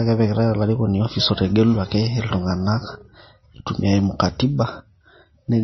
ake epikitae olarikoni office otegeluaki iltung'anak itumia eimu katiba